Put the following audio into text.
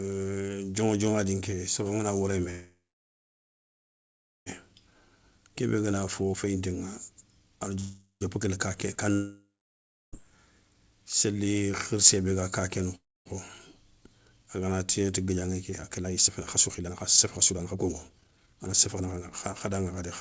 dioŋa dioŋadi nké sorongana worémé, ké bé gana fo féyintéŋa, ada diopa guéli kaké ka séli khirssé bé ga kaké nokho agana tiné ti guédiaŋé ké a ké layi séféné khassou khili ana kha séfé khassou da ana kha gongo, ana séfé kha nakha kha daŋa khadi